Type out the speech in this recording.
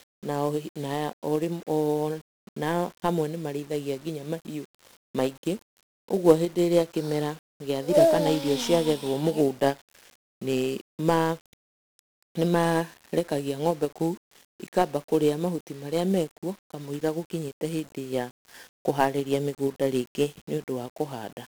na o rĩmwe o hamwe nĩmarĩithagia nginya mahiũ maingĩ, ũguo hĩndĩ ĩrĩa kĩmera gĩathira kana irio ciagethwo mũgũnda nĩmarekagia ng'ombe kũu, ikamba kũrĩa mahuti marĩa mekuo kamũira gũkinyĩte hĩndĩ ya kũharĩria mĩgũnda rĩngĩ nĩũndũ wa kũhanda.